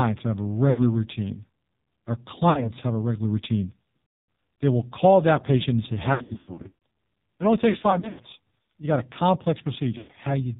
clients that have a regular routine. Our clients have a regular routine. They will call that patient and say, How you doing? It only takes five minutes. You got a complex procedure, how you